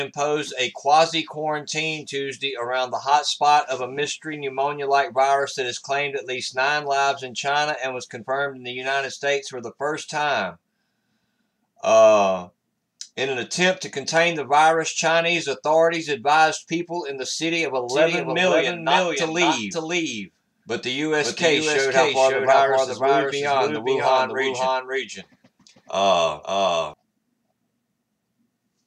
impose a quasi quarantine Tuesday around the hotspot of a mystery pneumonia like virus that has claimed at least nine lives in China and was confirmed in the United States for the first time. Uh, in an attempt to contain the virus, Chinese authorities advised people in the city of 11 million not to leave. But the U.S. case showed how far the virus has moved beyond the Wuhan region. Uh,